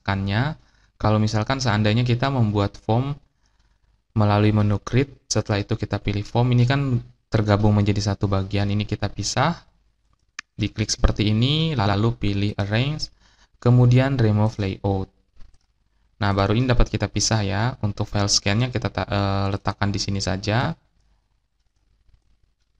kalau misalkan seandainya kita membuat form melalui menu create, setelah itu kita pilih form, ini kan tergabung menjadi satu bagian, ini kita pisah, diklik seperti ini, lalu pilih arrange, kemudian remove layout. Nah, baru ini dapat kita pisah ya. Untuk file scan-nya kita uh, letakkan di sini saja.